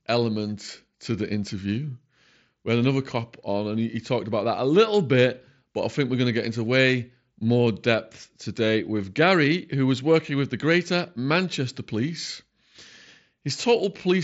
element to the interview. We had another cop on and he talked about that a little bit, but I think we're going to get into way more depth today with Gary, who was working with the Greater Manchester Police. His total police